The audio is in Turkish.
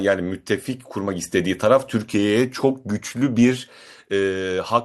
yani müttefik kurmak istediği taraf Türkiye'ye çok güçlü bir e, hak